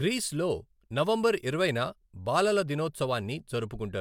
గ్రీస్లో November ఇరవైన బాలల దినోత్సవాన్ని జరుపుకుంటారు.